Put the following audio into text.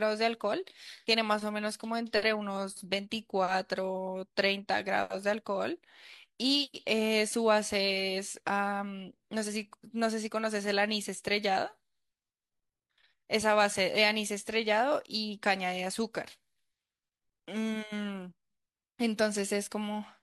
grados de alcohol, tiene más o menos como entre unos 24 30 grados de alcohol. Y eh, su base es, am, no sé si, no sé si conoces el anís estrellado, esa base de anís estrellado y caña de azúcar. Mm, entonces es como